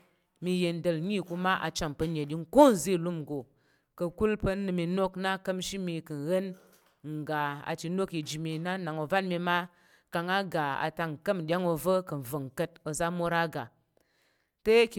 mi yendel mi kuma acham pa̱ neɗing ku nza̱ ilum nggo ka̱kul pa̱ ni mi na̱k na kamshi mi kang ka̱ ngga ata nok iga mi na nak kang o vəng mi ma kang a ga ata ka̱m nɗyang ova̱ ka̱ va ka̱t oza̱ ɓu ra ga te